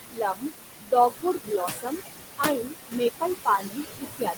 Plum, dogwood blossom आणि मेपलपाने इत्यादी.